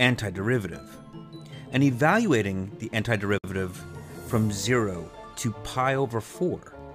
antiderivative. And evaluating the antiderivative from 0 to pi over 4